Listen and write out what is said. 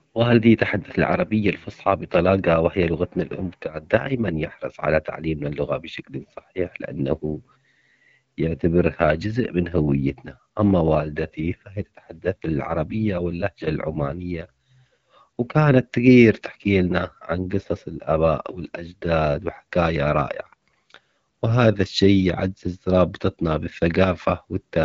والدي يتحدث العربية الفصحى بطلاقة وهي لغتنا الأم، كان دائماً يحرص على تعليمنا اللغة بشكل صحيح لأنه يعتبرها جزء من هويتنا، أما والدتي فهي تتحدث العربية واللهجة العمانية وكانت تقير تحكيلنا عن قصص الآباء والأجداد وحكايا رائعة، وهذا الشي يعزز رابطتنا بالثقافة والتاريخ